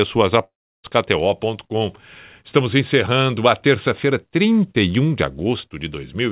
suas KTO.com. Estamos encerrando a terça-feira, 31 de agosto de